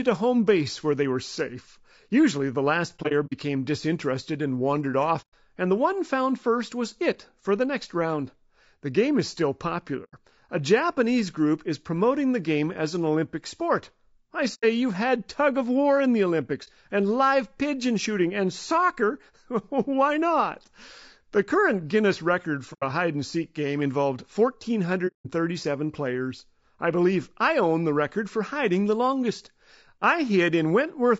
to home base where they were safe. Usually the last player became disinterested and wandered off, and the one found first was it for the next round. The game is still popular. A Japanese group is promoting the game as an Olympic sport. I say you've had tug of war in the Olympics, and live pigeon shooting, and soccer. Why not? The current Guinness record for a hide and seek game involved 1,437 players. I believe I own the record for hiding the longest. I hid in Wentworth